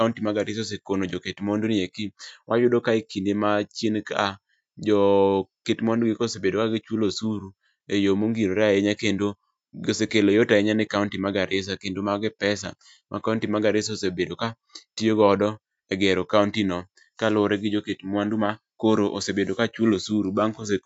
kaunti ma Garisssa oseketo joket mwandu gieko, wayudo ka ekinde machien ka, joket mwandu osebedo kachulo osuru e yoo mongirore ahinya kendo osekelo yot ahinya ne kaunti ma Garissa kendo mago e pesa ma kaunti ma Garissa osebedo ka tiyo godo e gero kaunti no kaluore gi joket mwandu mosebedo ka chulo osuru kaluore bang' kosekon